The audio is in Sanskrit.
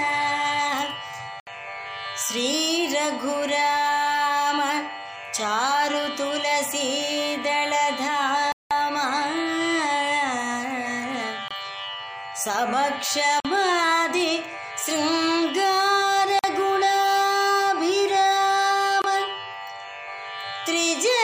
श्री श्रीरघुराम चारु तुलसी समक्षमादि शृङ्गारगुणाभिराम